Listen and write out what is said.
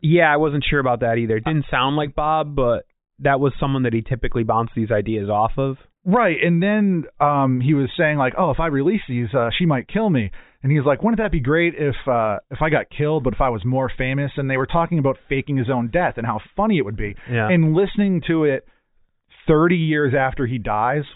Yeah, I wasn't sure about that either. It didn't sound like Bob, but that was someone that he typically bounced these ideas off of. Right. And then um, he was saying like, "Oh, if I release these, uh, she might kill me." And he's like, "Wouldn't that be great if uh, if I got killed, but if I was more famous?" And they were talking about faking his own death and how funny it would be. Yeah. And listening to it 30 years after he dies